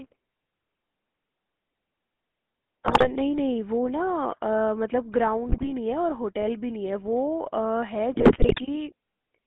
अ, नहीं नहीं वो ना अ, मतलब ग्राउंड भी नहीं है और होटल भी नहीं है वो अ, है जैसे कि